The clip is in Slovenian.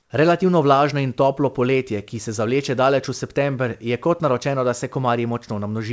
Relativno vlažno in toplo poletje, ki se zavleče daleč v september, je kot naročeno, da se komarji močno namnožijo.